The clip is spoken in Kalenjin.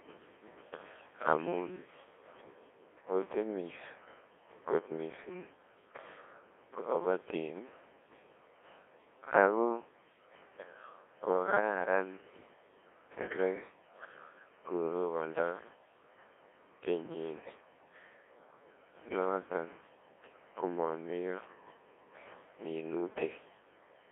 amun kotemis kot mising kabatik ako ko Kararan Ole korobondo kenyini noton komomeyo minutik